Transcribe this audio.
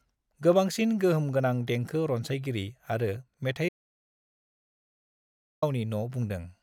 गोबांसिन गोहोम गोनां देंखो रनसायगिरि आरो मेथाइ गावनि न' बुंदों।